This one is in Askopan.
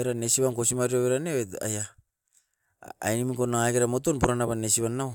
Oiran nesiban kosingare oiran ne oit a ia, a-ai miku nangakera moton purana ban nesiba nou.